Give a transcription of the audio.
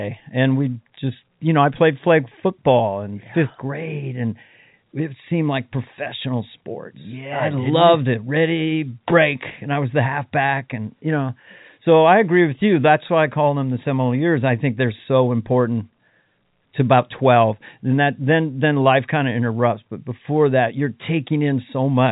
and we'd just you know, I played flag football in yeah. fifth grade, and it seemed like professional sports. Yeah, I loved it? it. Ready break, and I was the halfback, and you know, so I agree with you. That's why I call them the seminal years. I think they're so important to about 12 and that then then life kind of interrupts but before that you're taking in so